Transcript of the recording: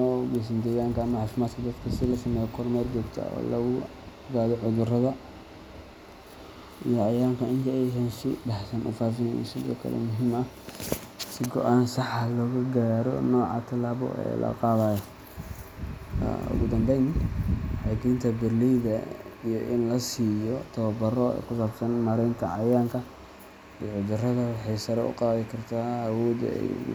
weyn u geysan deegaanka ama caafimaadka dadka. In la sameeyo kormeer joogto ah oo lagu ogaado cudurrada iyo cayayaanka inta aysan si baahsan u faafin ayaa sidoo kale muhiim ah, si go’aan sax ah looga gaaro nooca tallaabo ee la qaadayo. Ugu dambeyn, wacyigelinta beeraleyda iyo in la siiyo tababaro ku saabsan maaraynta cayayaanka iyo cudurrada waxay sare u qaadi kartaa awoodda ay u